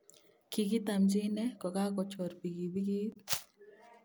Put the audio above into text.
kigitamchi ine kogachor bikibikiit